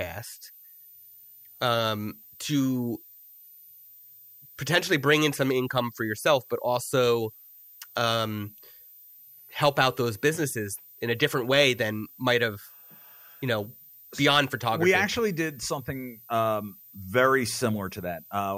podcast um, to potentially bring in some income for yourself, but also um, help out those businesses in a different way than might have, you know, beyond photography. We actually did something um, very similar to that. Uh,